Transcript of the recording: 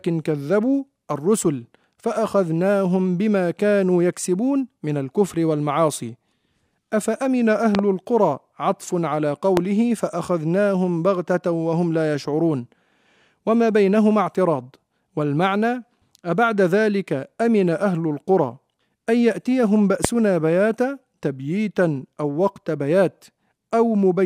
كذبوا الرسل فأخذناهم بما كانوا يكسبون من الكفر والمعاصي أفأمن أهل القرى عطف على قوله فأخذناهم بغتة وهم لا يشعرون وما بينهما اعتراض والمعنى أبعد ذلك أمن أهل القرى أن يأتيهم بأسنا بياتا تبييتا أو وقت بيات أو